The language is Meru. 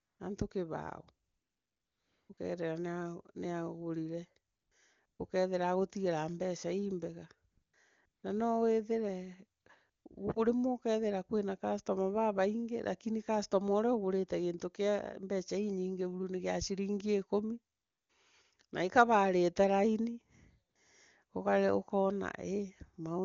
antu kibao. okeethira ni agurire. ukeethira aagutigira mbeca imbega. Na no withire rimwe ukethira kwina customer babangi rakini customer ura ugunte gintu kia mbeca linyingi bunu ni gia ikumi. na ika baarite raini. ukona ii mauntu